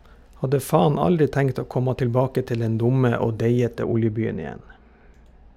Hadde faen aldri tenkt å komma tilbake til den dumme og deigete oljebyen igjen.